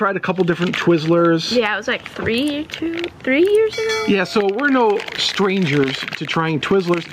tried a couple different Twizzlers. Yeah, it was like three, two, three years ago. Yeah, so we're no strangers to trying Twizzlers.